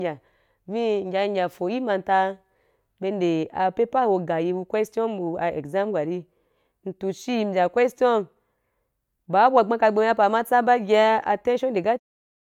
ya vii n ya fo i mantsa be nde a paper ho gai bu question bu a exam wa ri ntu chii mbya question ba abu wa gbaa ka gbari ba pa ama tsaba ge wa attention ri ga chi din nda